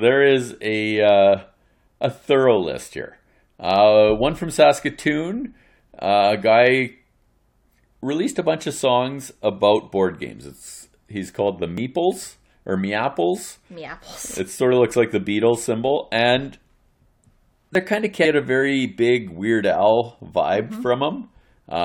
there is a uh, a thorough list here. Uh, one from Saskatoon, uh, a guy released a bunch of songs about board games. It's he's called the Meeples or Meapples. Meaples. It sort of looks like the Beatles symbol, and they're kind of get a very big Weird Al vibe mm-hmm. from him. Uh,